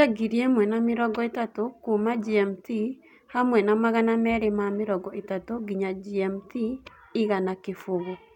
ngiriĩmwe na mĩrongo itatu kũma g.m.t hamwe na magana merĩ ma mĩrongo itatu nginya g.m.t igana kibugu